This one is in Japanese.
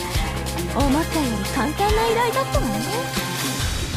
思ったより簡単な依頼だったわね